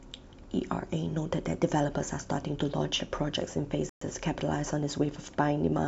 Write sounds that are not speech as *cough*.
*noise* E R A noted that developers are starting to launch their projects in phases capitalise on this wave of buying demand